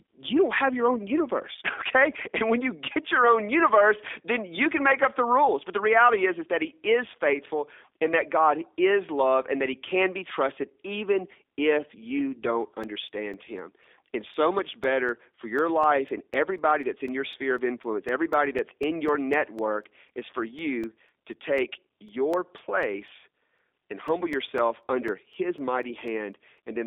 you don't have your own universe, okay? And when you get your own universe, then you can make up the rules. But the reality is is that he is faithful and that God is love and that he can be trusted even if you don't understand him. And so much better for your life and everybody that's in your sphere of influence, everybody that's in your network is for you to take your place and humble yourself under his mighty hand and then